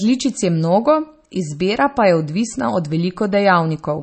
Različic je mnogo, izbira pa je odvisna od veliko dejavnikov.